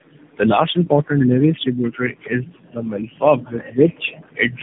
The last important Liri's tributary is the Melfa, with which it